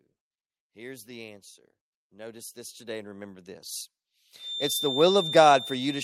Here's the answer. Notice this today and remember this. It's the will of God for you to show